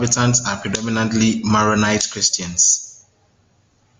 inhabitants are predominantly Maronite Christians.